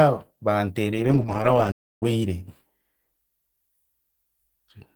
banteerire ngu muhara wangye arwire.